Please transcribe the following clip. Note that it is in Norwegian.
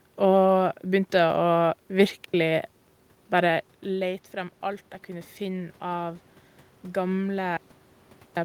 Og begynte å virkelig bare leite frem alt jeg kunne finne av gamle